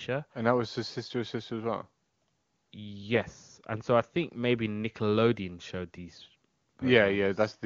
And that was his sister or sister as well? Yes. And so I think maybe Nickelodeon showed these. Yeah, yeah, that's